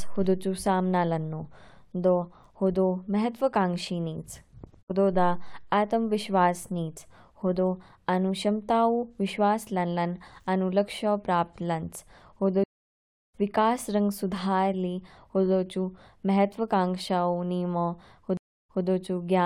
हदौचु सामना लान्नौ। दौ हदौ महत्तवकांक्षी निच। हदौ दा आत्मविश्वास निच, हदौ आनु क्षमता ऊ विश्वास लानलान आनु लक्ष्यो प्राप्त लानच। हदौचु विकास रंग सुधार ली, हदौचु महत्तवकांक्षा ऊ निमो हदौचु